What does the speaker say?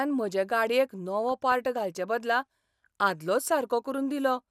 म्हजे गाडयेक नवो पार्ट घालचे बदला आदलोच सारको करून दिलो.